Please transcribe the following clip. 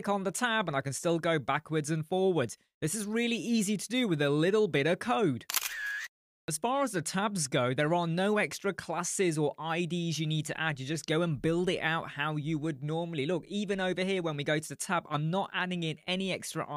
on the tab and I can still go backwards and forwards. This is really easy to do with a little bit of code. As far as the tabs go, there are no extra classes or IDs you need to add. You just go and build it out how you would normally. Look, even over here when we go to the tab, I'm not adding in any extra